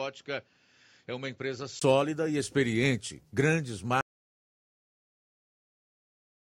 Ótica é uma empresa sólida e experiente, grandes marcas